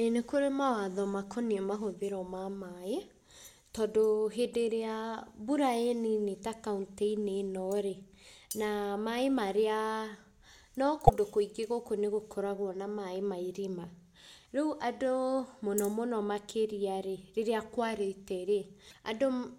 Ĩĩ nĩ kũrĩ mawatho makoniĩ mahũthĩro ma maĩ, tondũ hĩndĩ ĩrĩa mbura ĩ nini ta kauntĩ-inĩ ĩno rĩ, na maĩ marĩa, no kũndũ kũingĩ gũkũ nĩ gũkoragwo na maĩ ma irima. Rĩu andũ mũno mũno makĩria rĩ, rĩrĩa kwarĩte rĩ, andũ